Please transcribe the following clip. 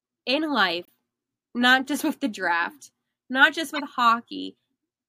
in life, not just with the draft, not just with hockey,